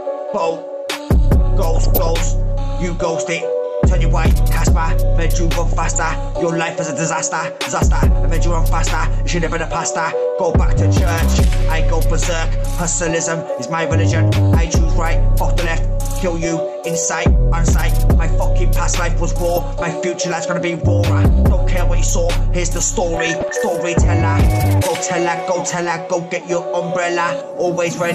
Bo. Ghost, ghost. You ghost it. Turn your white Casper you run faster. Your life is a disaster, disaster. I made you run faster. You should have passed a Go back to church. I go berserk. Hustleism is my religion. I choose right, fuck the left. Kill you, insight, on sight. My fucking past life was war. My future life's gonna be rawer. Don't care what you saw. Here's the story. Storyteller. Go teller, go teller, go get your umbrella. Always